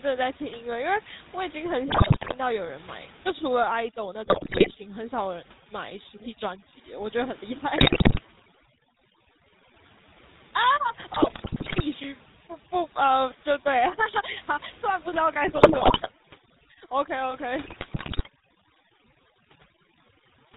真地在听音乐，因为我已经很少听到有人买，就除了 idol 那种追星，很少人买实体专辑了我觉得很厉害 哦，你必须不不呃，就对，好，突然不知道该说什么 ，OK OK，